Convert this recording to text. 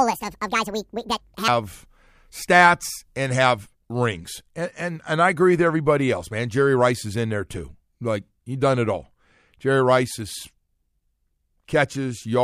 list of of guys that we, we that have stats and have rings. And, and and I agree with everybody else, man. Jerry Rice is in there too. Like he done it all. Jerry Rice is catches,